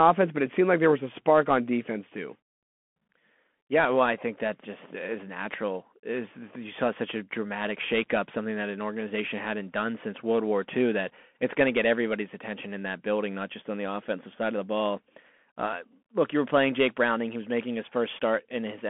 offense, but it seemed like there was a spark on defense too. Yeah, well, I think that just is natural. Is you saw such a dramatic shakeup, something that an organization hadn't done since World War II, that it's going to get everybody's attention in that building, not just on the offensive side of the ball. Uh, look, you were playing Jake Browning; he was making his first start in his